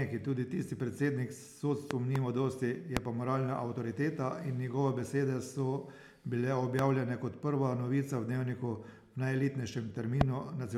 neki, tudi tisti predsednik s sodstvom nima dosti, je pa moralna avtoriteta in njegove besede so bile objavljene kot prva novica v dnevniku v najelitnejšem terminu